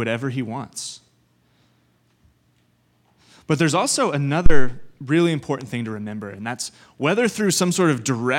whatever he wants. But there's also another really important thing to remember, and that's whether through some sort of direct